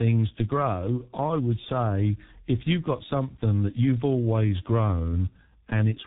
things to grow, I would say if you've got something that you've always grown and it's